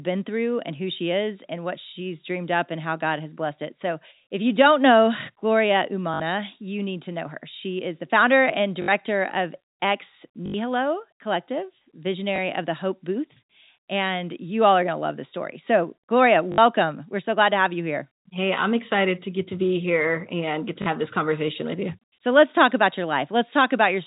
been through and who she is and what she's dreamed up and how God has blessed it. So, if you don't know Gloria Umanah, you need to know her. She is the founder and director of Ex Nihilo Collective, visionary of the Hope Booth. And you all are going to love this story. So, Gloria, welcome. We're so glad to have you here. Hey, I'm excited to get to be here and get to have this conversation with you. So, let's talk about your life. Let's talk about your